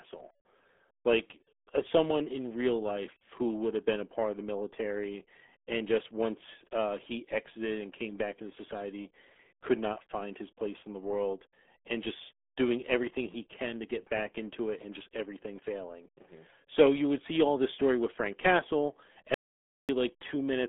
Castle, like a, uh, someone in real life who would have been a part of the military, and just once uh, he exited and came back into society, could not find his place in the world, and just doing everything he can to get back into it and just everything failing. Mm-hmm. So you would see all this story with Frank Castle, and like two minutes